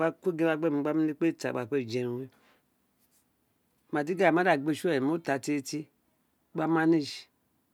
gba ko egin wá gbe mr kpe taa gba kpe jerun we madiga we mo ma dà gba tsi ni uwe wó wa ta tie tie tie tié gba